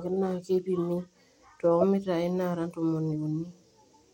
naa keipimi too mitai naara ntomoni uni